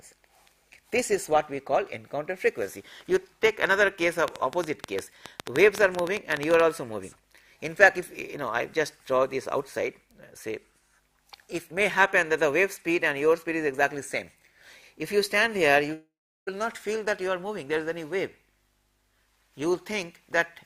this is what we call encounter frequency. You take another case of opposite case. The waves are moving and you are also moving. In fact, if you know, I just draw this outside, uh, say, it may happen that the wave speed and your speed is exactly same. If you stand here, you will not feel that you are moving. There is any wave. You will think that